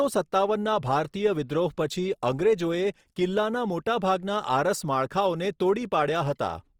સત્તાવનના ભારતીય વિદ્રોહ પછી અંગ્રેજોએ કિલ્લાના મોટાભાગના આરસ માળખાઓને તોડી પાડ્યા હતા.